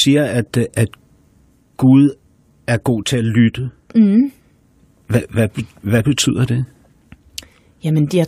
siger, at, at Gud er god til at lytte. Mm. Hvad, hvad, hvad betyder det? Jamen, jeg